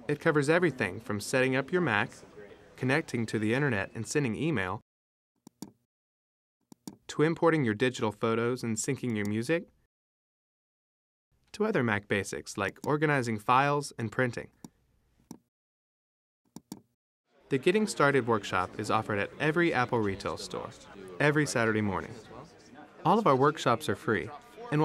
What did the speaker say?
It covers everything from setting up your Mac, connecting to the internet and sending email, to importing your digital photos and syncing your music, to other Mac basics like organizing files and printing. The Getting Started workshop is offered at every Apple retail store every Saturday morning. All of our workshops are free, and